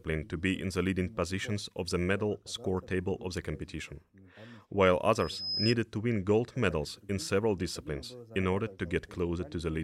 to be in the leading positions of the medal score table of the competition, while others needed to win gold medals in several disciplines in order to get closer to the